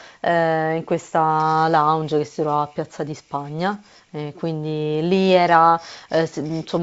eh, in questa lounge che si trova a Piazza di Spagna, eh, quindi lì era eh, s- insomma,